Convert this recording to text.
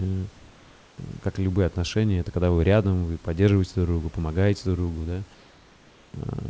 э, Э, как и любые отношения, это когда вы рядом, вы поддерживаете друг друга, помогаете друг другу, да. Э,